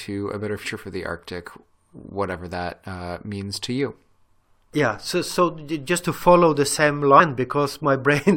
to a better future for the Arctic, whatever that uh, means to you? Yeah, so so just to follow the same line because my brain